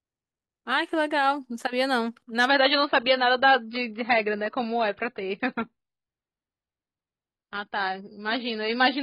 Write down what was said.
Ai, que legal. Não sabia, não. Na verdade, eu não sabia nada da, de, de regra, né? Como é pra ter. Ah, tá. Imagino, eu imaginava,